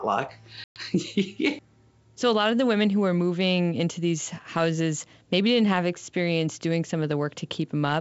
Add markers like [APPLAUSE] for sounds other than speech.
potluck. [LAUGHS] so, a lot of the women who were moving into these houses maybe didn't have experience doing some of the work to keep them up.